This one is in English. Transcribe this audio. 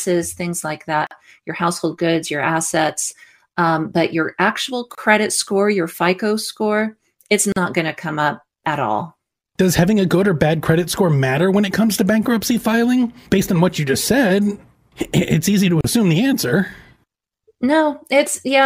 things like that your household goods your assets um, but your actual credit score your fico score it's not going to come up at all does having a good or bad credit score matter when it comes to bankruptcy filing based on what you just said it's easy to assume the answer no, it's yeah,